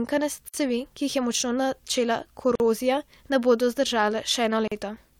pocinkane cevi, ki jih je močno načela korozija, ne bodo zdržale še eno leto.